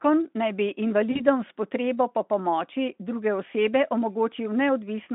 naj bi invalidom s potrebo po pomoči druge osebe omogočil neodvisno